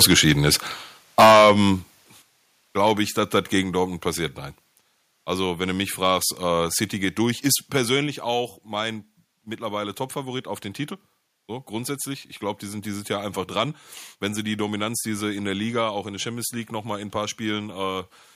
ausgeschieden ist. Ähm, glaube ich, dass das gegen Dortmund passiert. Nein. Also, wenn du mich fragst, äh, City geht durch, ist persönlich auch mein mittlerweile Top-Favorit auf den Titel. So, grundsätzlich. Ich glaube, die sind dieses Jahr einfach dran. Wenn sie die Dominanz, diese in der Liga, auch in der Champions League nochmal in ein paar Spielen äh, auf